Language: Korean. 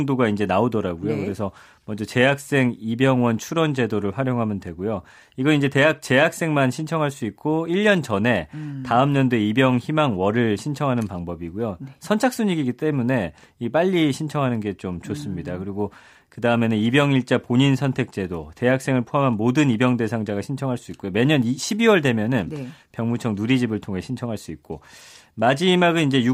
정도가 이제 나오더라고요. 네. 그래서 먼저 재학생 입영원 출원 제도를 활용하면 되고요. 이거 이제 대학 재학생만 신청할 수 있고 1년 전에 음. 다음 연도 입영 희망 월을 신청하는 방법이고요. 네. 선착순이기 때문에 이 빨리 신청하는 게 좀 좋습니다. 음. 그리고 그 다음에는 입영일자 본인 선택제도, 대학생을 포함한 모든 입영 대상자가 신청할 수 있고요. 매년 12월 되면은 네. 병무청 누리집을 통해 신청할 수 있고 마지막은 이제